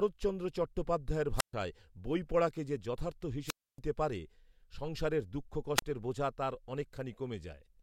শরৎচন্দ্র চট্টপাধ্যায়ের ভাষায়, ‘বই পড়াকে যে যথার্থ হিসেবে নিতে পারে, সংসারের দুঃখ কষ্টের বোঝা তার অনেকখানি কমে যায়